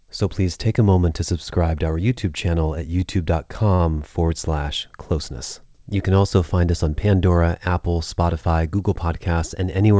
So please take a moment to subscribe to our YouTube channel at youtube.com forward slash closeness. You can also find us on Pandora, Apple, Spotify, Google Podcasts, and anywhere